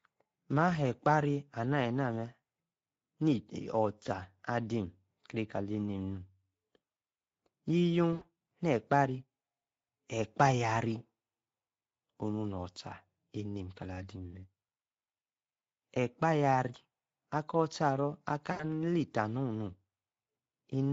ibi akaa ExPari, annaa-alin- amee-ni-Otlar-adai kali enem-nob, yie- Yuu Expari, Epara Ekiayari, onu- nu-Otlaa ene-ni kau ada ni mee. ExPayari, akar Saro kaa-Laa-intani nob-mee,